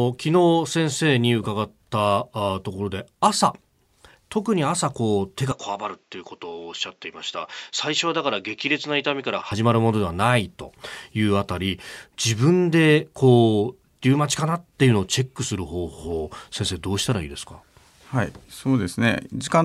昨日先生に伺ったところで朝特に朝こう手がこわばるっていうことをおっしゃっていました最初はだから激烈な痛みから始まるものではないというあたり自分でこうリウマチかなっていうのをチェックする方法先生どうしたらいいですかはい、そうですね。時間